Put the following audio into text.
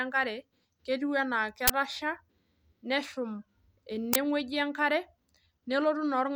enkare. Ketiu enaa ketasha, neshum enewuoji enkare, nelotu naa